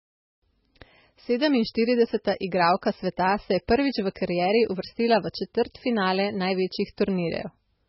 Sedeminštirideseta igralka sveta se je prvič v karieri uvrstila v četrtfinale največjih turnirjev.